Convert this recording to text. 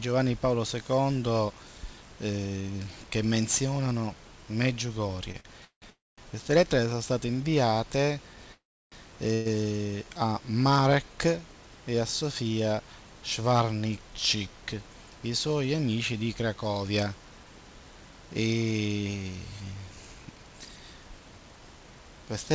Giovanni Paolo II eh, che menzionano Meggiugorie. Queste lettere sono state inviate eh, a Marek e a Sofia Schwarnicik, i suoi amici di Cracovia. E queste